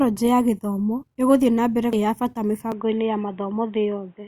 ya Gĩthomo ĩgũthiĩ nambere ĩyabata mĩbangoinĩ ya mathomo thĩ yothe.